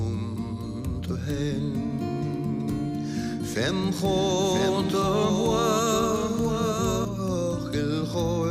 chum to hen Fem chot amoar wachel el chol